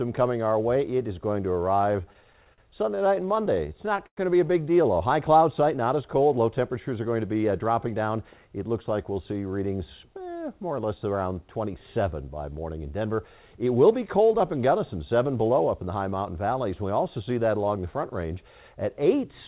coming our way. It is going to arrive Sunday night and Monday. It's not going to be a big deal. A high cloud site, not as cold. Low temperatures are going to be uh, dropping down. It looks like we'll see readings more or less around 27 by morning in Denver. It will be cold up in Gunnison, 7 below up in the high mountain valleys. We also see that along the Front Range at 8